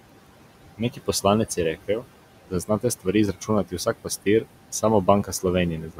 Neki poslanec je rekel, da zna te stvari izračunati vsak pastir, samo Banka Slovenije ne